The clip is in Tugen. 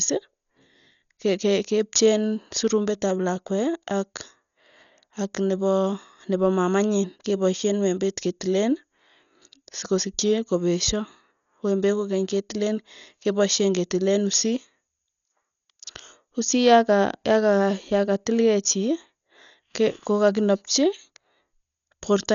ke ke kepcheen surumbet ap lakwe ak ak nepa mamanyi kepaishen wembet ketileen sikoskchi kopeshe, wembet kokeny ketileen kepaishen ketilen usit, usi ya ka ya ka tilkei chi ke kokakinapchi. porto